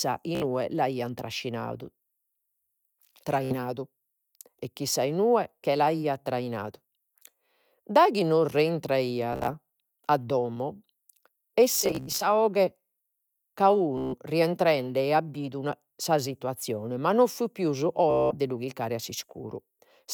inue che l'aiat trajnadu, e chissà a inue che l'aia trajnadu. Daghi no rientraiat a domo 'esseit sa 'oghe rientrende aiat bidu sa situazzione ma no fit pius ora de lu chircare a s'iscuru.